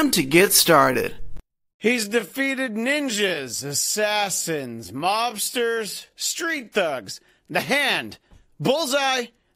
to get started. He's defeated ninjas, assassins, mobsters, street thugs, the hand, bullseye,